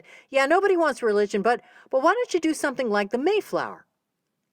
Yeah, nobody wants religion, but, but why don't you do something like the Mayflower?